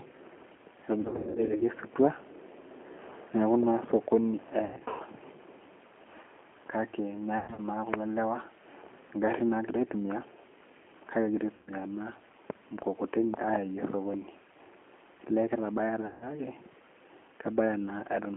itodolu ajo etekesutua neeku naa sokoni eyaita kake meeta naa kulo lewa ingarrin nagira aitumia kake egira aitumia ena mukokoteni ayayie sokoni elee kitabaya kake kebaya naa